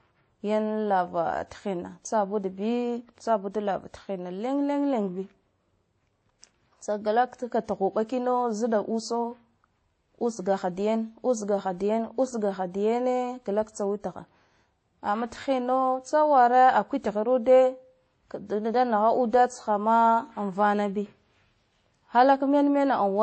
yan lava thinna tsabud bi tsa bud lava thinna leng leng leng bi, tsa glak tsuda tuhuɓa kino ziɗa usa usgahha dayan usgahha dayan usgahha dayana galak tsa wit ha amma thinno tsa wara a kwithrude kada naha uda tsho tsho ma an vana bi, halak men mena an